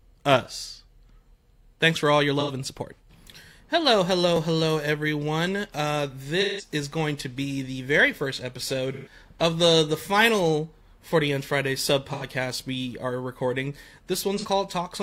us. Thanks for all your love and support. Hello, hello, hello, everyone. Uh, this is going to be the very first episode of the the final 40 on Friday sub podcast we are recording. This one's called Talks